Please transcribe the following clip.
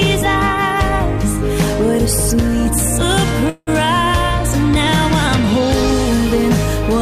eyes What a sweet surprise And now I'm holding what